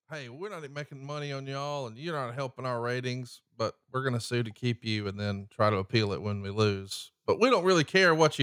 hey, we're not making money on y'all, and you're not helping our ratings, but we're going to sue to keep you, and then try to appeal it when we lose. But we don't really care what you